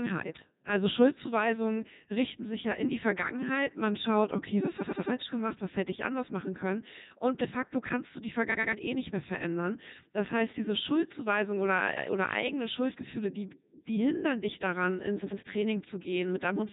Vergangenheit also Schuldzuweisungen richten sich ja in die Vergangenheit. Man schaut, okay, was habe ich falsch gemacht, was hätte ich anders machen können. Und de facto kannst du die Vergangenheit eh nicht mehr verändern. Das heißt, diese Schuldzuweisung oder, oder eigene Schuldgefühle, die, die hindern dich daran, ins Training zu gehen, mit deinem Hund